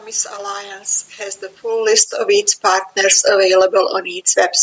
Promise Alliance has the full list of its partners available on its website.